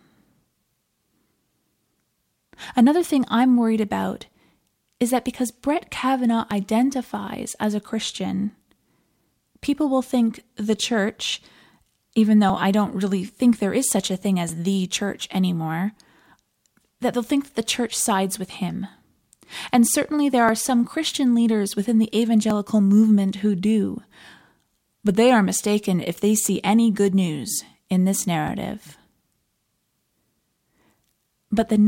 Another thing I'm worried about is that because Brett Kavanaugh identifies as a Christian, people will think the church, even though I don't really think there is such a thing as the church anymore, that they'll think that the church sides with him. And certainly there are some Christian leaders within the evangelical movement who do, but they are mistaken if they see any good news in this narrative but the